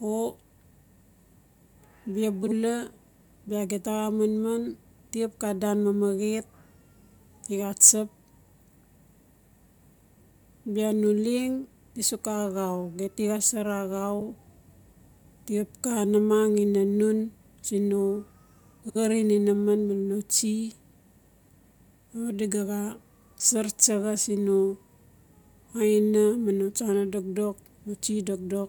o bia bula bia geta xa manman tixap xa dan mamaxet tixa tsap bia no leng tisuk xa axau geta xa sar axau, tixap xa namang ina nun sino xarin inaman male no tsie o diga xa sar tsaxa sino aina mano tsana dokdok no tsie dokdok.